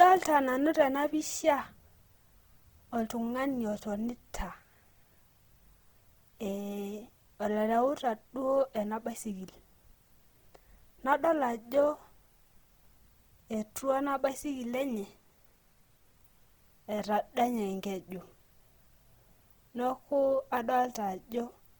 adolta nanu tena pisha oltung'ani otonita, oreuta duo ena basikil, nadol ajo etua ena basikil enye etadanye enkeju neeku adolita ajo